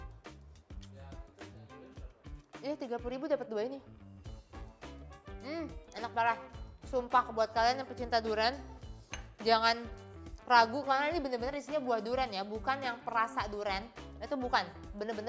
Iya tiga puluh ribu dapat dua ini. Hmm, enak parah. Sumpah buat kalian yang pecinta durian, jangan ragu karena ini bener-bener isinya buah durian ya, bukan yang perasa durian. Itu bukan, bener-bener